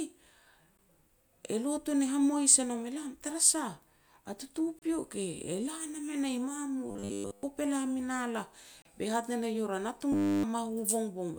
elo tuan ni hamois e nom elam", "Tara sah", "A tutupiok e la nam e nah i mamur, eiau e kop e lam i nalah, be hat ne nam eiau ra natung elam mahu bongbong be